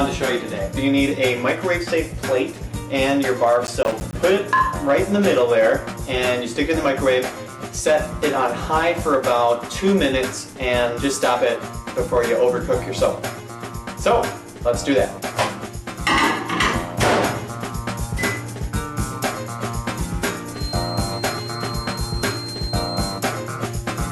wanted to show you today. You need a microwave-safe plate and your bar of soap. Put it right in the middle there, and you stick it in the microwave, set it on high for about two minutes, and just stop it before you overcook your soap. So, let's do that.